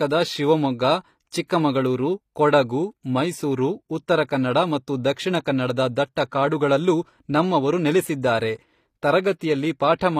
ಶಿವಮೊಗ್ಗ, ಚಿಕ್ಕಮಗಳೂರು, ಕೊಡಗು, ಮೈಸೂರು, ಉತ್ತರಕನ್ನಡ ಮತ್ತು ದಕ್ಷಿಣ ಕನ್ನಡದ ದಟ್ಟ ಕಾಡುಗಳಲ್ಲೂ ನಮ್ಮವರು ನೆಲೆಸಿದ್ದಾರೆ.” ತರಗತಿಯಲ್ಲಿ ಪಾಠ